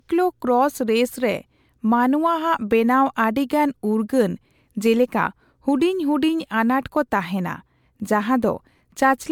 cyclo cross race ᱨᱮ ᱢᱟᱱᱣᱟ ᱟᱜ ᱵᱮᱱᱟᱣ ᱟᱹᱰᱤ ᱜᱟᱱ ᱩᱨᱜᱟᱹᱱ ᱡᱮᱞᱮᱠᱟ ᱦᱩᱰᱤᱧ ᱦᱩᱰᱤᱧ ᱟᱱᱟᱴ ᱠᱚ ᱛᱟᱦᱮᱱᱟ, ᱡᱟᱦᱟᱸ ᱫᱚ ᱪᱟᱪᱟᱞᱟᱣ